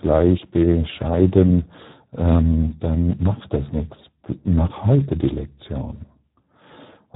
gleich bescheiden, ähm, dann mach das nichts. Mach heute die Lektion.